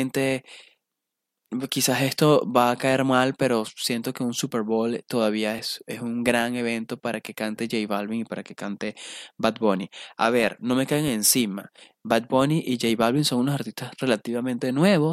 quizás esto va a caer mal, pero siento que un Super Bowl todavía es, es, un gran evento para que cante J Balvin y para que cante Bad Bunny. A ver, no me caen encima. Bad Bunny y J Balvin son unos artistas relativamente nuevos